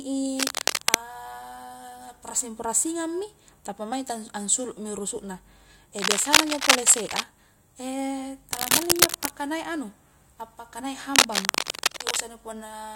i parassing-parassingangmi, tappa maing tang ansulu mi urusuna, e biasana njo pole se a, tala malling injo pakanai anu, appakanai hambang, injo kusanna punna